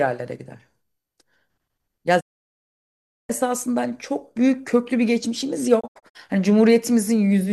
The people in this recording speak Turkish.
yerlere gider. Ya esasında hani çok büyük köklü bir geçmişimiz yok. Hani Cumhuriyetimizin yüzüncü